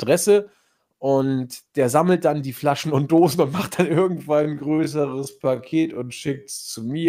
Adresse. Und der sammelt dann die Flaschen und Dosen und macht dann irgendwann ein größeres Paket und schickt es zu mir.